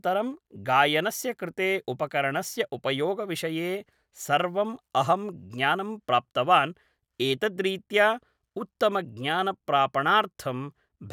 अनन्तरं गायनस्य कृते उपकरणस्य उपयोगविषये सर्वम् अहं ज्ञानं प्राप्तवान् एतद्रीत्या उत्तमज्ञानप्रापणार्थं